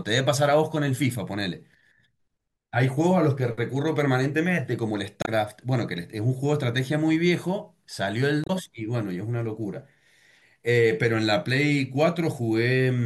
te debe pasar a vos con el FIFA, ponele. Hay juegos a los que recurro permanentemente, como el StarCraft. Bueno, que el- es un juego de estrategia muy viejo, salió el 2 y bueno, y es una locura. Eh, pero en la Play 4 jugué,